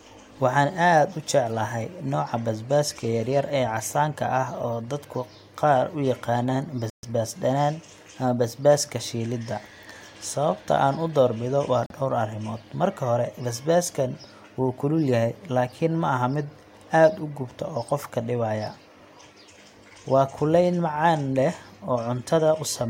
waxaan aad u jecelahay nooca basbaaska yar-yar ee casaanka ah oo dadka qaar u yaqaanaan basbaas dhanaan ama basbaaska shiilidda. Sababta aan u doorbido waa dhowr arrimood. Marka hore, basbaaskan wuu kulul yahay, laakiin ma aha mid aad u gubta oo qofka dhibaya – waa kulayn macaan leh oo cuntada u